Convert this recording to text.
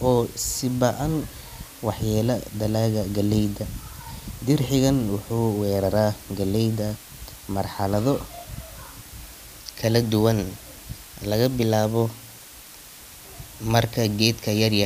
oo si ba’an u waxyeelleeya dalagga galeyda. Dirxigani wuxuu weeraraa galeyda marxalado kala duwan, laga bilaabo marka geedka yaryahay